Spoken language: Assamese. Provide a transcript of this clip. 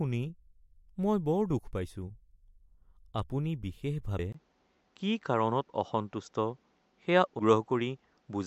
শুনি মই বৰ দুখ পাইছোঁ। আপুনি বিশেষভাৱে কি কাৰণত অসন্তুষ্ট সেয়া অনুগ্ৰহ কৰি